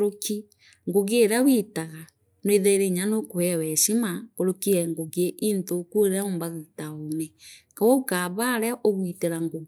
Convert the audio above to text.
nkuruki ngugi iria wiitaga nwithaina nya nukaewa heshina nkuruki ee njigi inthuku uria lilimba gwita oome kou kaaba aria ugwitiira ngugi